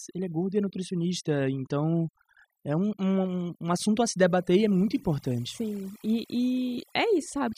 ele é gordo e é nutricionista, então é um, um, um, assunto a se debater e é muito importante. Sim, e, e é isso, sabe?